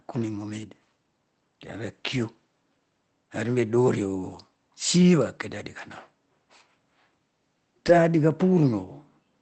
akunughin oroeedi kara kuo arunegboromo bha sibha kedio adigha ma tadigh na kurumuobho